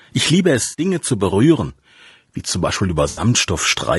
Ich liebe es, Dinge zu berühren, wie zum Beispiel über Samtstoff streichen